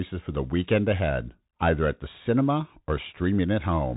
for the weekend ahead, either at the cinema or streaming at home.